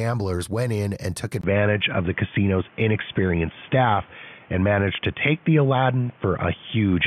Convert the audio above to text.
gamblers went in and took advantage of the casino's inexperienced staff and managed to take the Aladdin for a huge